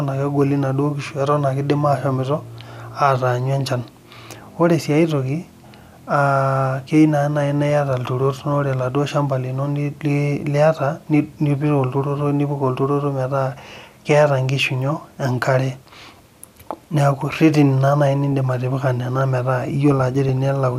enkare lasima pee ing'uraki